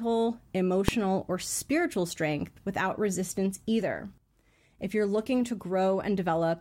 mental, emotional, or spiritual strength without resistance either. If you're looking to grow and develop